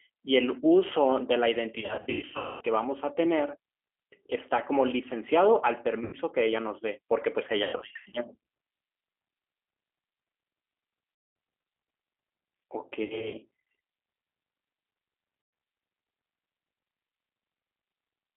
y el uso de la identidad visual que vamos a tener está como licenciado al permiso que ella nos dé, porque pues ella lo diseñó. Ok.